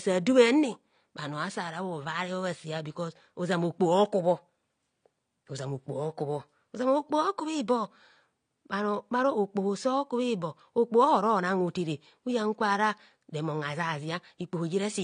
duwe anne bhanor asa rabhovare bho bhasea bkos ozama okpo okubho ozama okpoho okubho. ozama okpoho okubhibo bhano okpo so ku bhibo okpoho ohorona hotere uyan kwara remon aja zia okpoho jire si